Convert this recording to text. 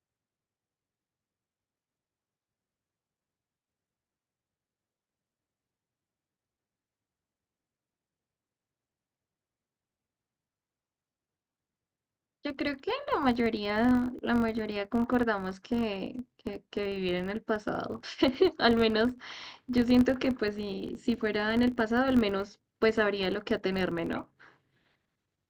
Yo creo que la mayoría, la mayoría concordamos que, que, que vivir en el pasado. Al menos yo siento que pues si, si fuera en el pasado, al menos pues sabría lo que atenerme, ¿no?